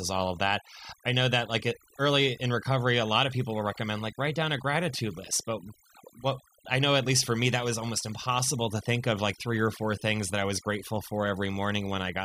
all of that. I know that like it, early in recovery, a lot of people will recommend like write down a gratitude list, but what I know, at least for me, that was almost impossible to think of like three or four things that I was grateful for every morning when I got